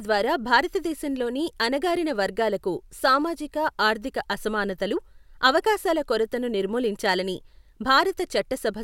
ద్వారా భారతదేశంలోని అణగారిన వర్గాలకు సామాజిక ఆర్థిక అసమానతలు, అవకాశాల కొరతను నిర్మూలించాలని భారత చట్టసభ